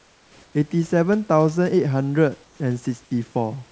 eighty seven thousand eight hundred and sixty four